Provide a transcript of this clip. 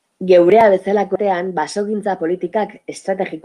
Geurea bezalako batean basogintza politikak estrategikoa